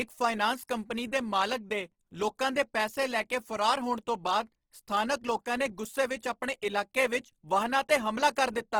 ਇੱਕ finance company ਦੇ ਮਾਲਕ ਦੇ ਲੋਕਾਂ ਦੇ ਪੈਸੇ ਲੈ ਕੇ ਫਰਾਰ ਹੋਣ ਤੋਂ ਬਾਅਦ ਸਥਾਨਕ ਲੋਕਾਂ ਨੇ ਗੁੱਸੇ ਵਿਚ ਆਪਣੇ ਇਲਾਕੇ ਵਿੱਚ ਵਾਹਨਾਂ 'ਤੇ ਹਮਲਾ ਕਰ ਦਿੱਤਾ।